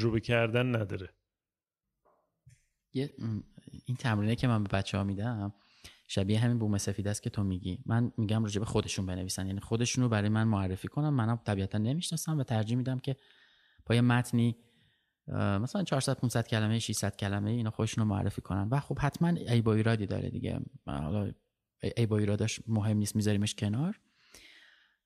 کردن نداره این تمرینه که من به بچه ها میدم شبیه همین بوم سفید است که تو میگی من میگم راجع به خودشون بنویسن یعنی خودشون رو برای من معرفی کنم منم طبیعتا نمیشناسم و ترجیح میدم که پای متنی مثلا 400 500 کلمه 600 کلمه اینا خودشون رو معرفی کنن و خب حتما ای با ایرادی داره دیگه حالا ای با مهم نیست میذاریمش کنار